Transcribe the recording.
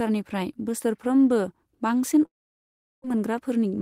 सोरखारनिफ्राय बोसोरफ्रोमबो बांंसिन मोनग्राफोरनि